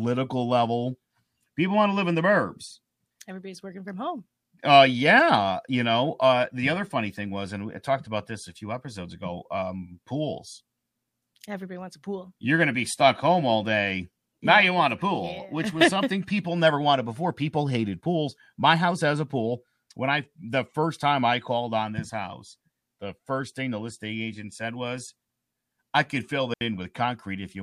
political level. People want to live in the burbs. Everybody's working from home. Uh, yeah, you know. Uh, the other funny thing was, and I talked about this a few episodes ago. Um, pools Everybody wants a pool. You're going to be stuck home all day. Now you want a pool, yeah. which was something people never wanted before. People hated pools. My house has a pool. When I the first time I called on this house, the first thing the listing agent said was, "I could fill that in with concrete if you